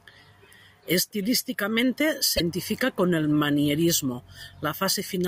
Estilísticamente, se identifica con el Manierismo, la fase final